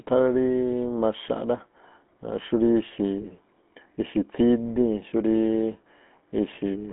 mu̱̱thá rí maxaꞌ rá, xurí ixi̱ tsídíi̱n, xurí ixi̱